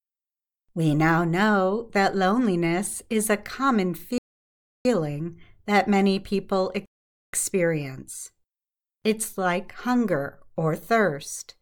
We now know that loneliness is a common feeling that many people experience. It's like hunger or thirst.